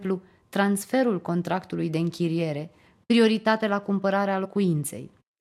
transferul contractului de închiriere, prioritate la cumpărarea locuinței,